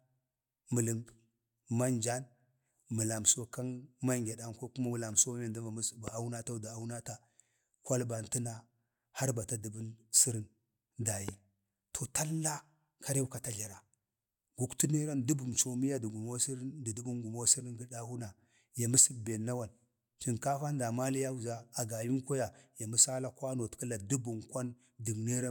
ma ənjan manjan, məlamso kan manjadan kokuma məlamso kan kwalban təna har bata dəbən sərən dayi, to talla kareu kata jləra, guktə neran dəbəm co miya də gumosərən gə dahwiu ii kunau na, ya məsək ben nawan? sənkafan damali yau za agayəm kwaya, ya məsalakwanotkəlan kwan dən neran